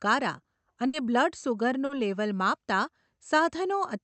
ધબકારા અને બ્લડસુગરનું લેવલ માપતાં, સાધનો